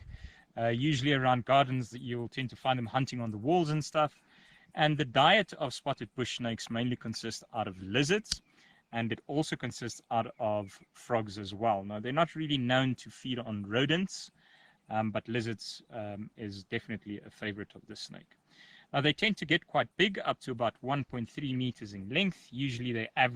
Uh, usually around gardens that you'll tend to find them hunting on the walls and stuff. And the diet of spotted bush snakes mainly consists out of lizards and it also consists out of frogs as well. Now, they're not really known to feed on rodents, um, but lizards um, is definitely a favorite of the snake. Now, they tend to get quite big, up to about 1.3 meters in length. Usually, they